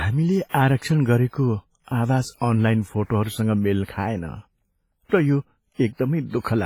हामीले आरक्षण गरेको आवास अनलाइन फोटोहरूसँग मेल खाएन, र यो एकदमै दुःखलाग्दो